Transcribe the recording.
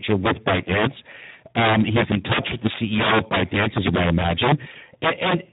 with ByteDance. Um, he's in touch with the CEO of ByteDance, as you might imagine. And, and